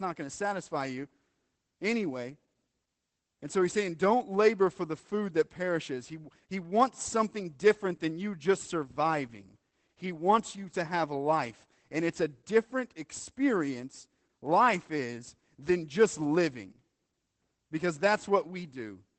not going to satisfy you anyway. And so he's saying, don't labor for the food that perishes. He, he wants something different than you just surviving. He wants you to have life. And it's a different experience, life is, than just living. Because that's what we do